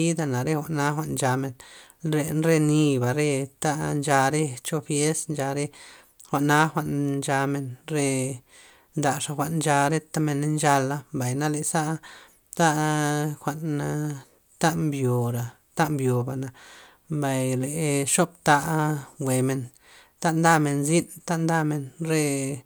ngidana re jwa'na jwa'n nchamen len re niba re ta ncha re cho fiest nchare jwa'na jwa'n nchamen re ndaxa jwa'n ncha reta men nchala, mbay na leza ta jwa'n ta mbyoba ta mbyoba mbay le xobta jwe'men nta ndamen zyn ta ndamen re